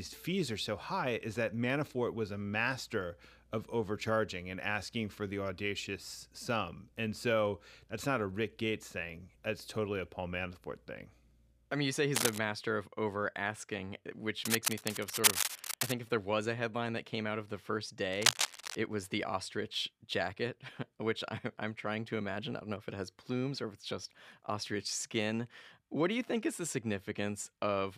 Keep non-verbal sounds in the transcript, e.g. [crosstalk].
fees are so high is that Manafort was a master of overcharging and asking for the audacious sum. And so that's not a Rick Gates thing. That's totally a Paul Manafort thing. I mean, you say he's the master of over asking, which makes me think of sort of, I think if there was a headline that came out of the first day, it was the ostrich jacket, [laughs] which I, am trying to imagine. I don't know if it has plumes or if it's just ostrich skin. What do you think is the significance of